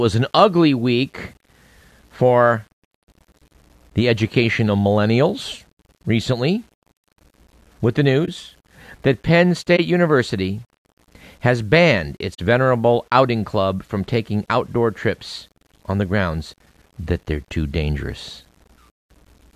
was an ugly week for the education of millennials recently with the news that Penn State University has banned its venerable outing club from taking outdoor trips on the grounds that they're too dangerous.